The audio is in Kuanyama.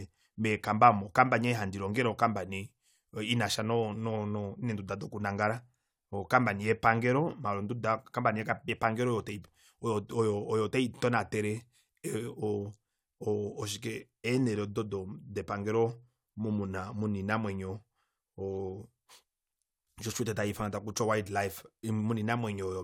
meekamba aamo o company ei handilongele o company inasha nee no- no neenduda dokunangala o company yepangelo maala onduda o company yepangelo oyo tai oyo taitonatelo o- o oshike eenele odo depangelo omu muna iinamwenyo oo shoo osho uwete tayuufanwa takuti wild life muna iinamwenyo